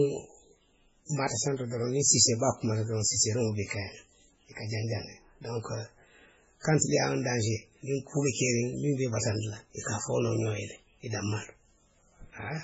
maata santo doroŋ niŋ siisee baa kumata doroŋ. siiseeriŋolu bee ka, bee ka janjaŋ ne. Donku, kantiliyaa oŋ dansee, niŋ kuu be keeriŋ, muŋ be i bataandi la i ka a foonoo ňoŋ ye le i danmaalu haa